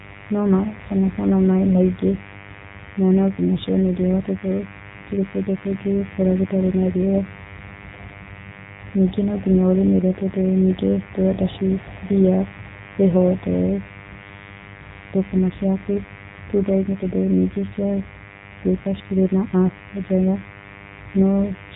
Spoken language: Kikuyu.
na sana sana maĩ maingĩ na nonginya cione riũwa tondũ gũtirĩ kĩndũ kĩngĩkũra gĩtarĩ na riũwa. Ningĩ no nginya ũrĩmĩre tondũ nyingĩ ndĩrenda cithiĩ riũwa rĩhũe tondũ thũkũma ciaku ningĩ cikorwo citirĩ na Afya njega no